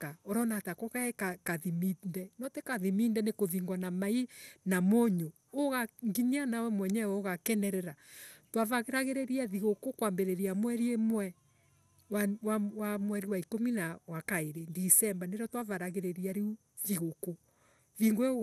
urona nitako gai kathiminde. no tokathiminde nikuthingwa na mai na munyu uka nginya anawe mwenyewe ugakenerera. twararagiriria thiguku kwambiriria mweri imwe wa wa mweri ikumi ino wa kairi. disemba nirio twaroragiriria riu thiguku vingu io